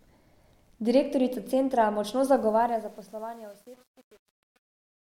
Direktorica centra močno zagovarja zaposlovanje oseb s posebnimi potrebami.